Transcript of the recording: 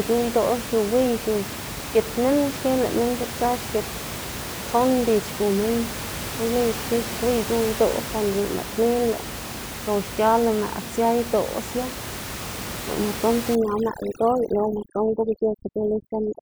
c̲h̲ow idoꞌ xiu wiy xgit minn xki lëꞌ minn ziꞌdzë xgit, tson mbidz xgu minn lni xki wiy c̲h̲ow idoꞌ, konde lëꞌ mëꞌdnin lëꞌ xlox c̲h̲al lëꞌ mëꞌd sia idoꞌ sia, lëꞌ mardom ziña mëꞌd idoꞌ uyeloga lëꞌ mardom gobic̲h̲ekga c̲h̲ow lidz lëꞌ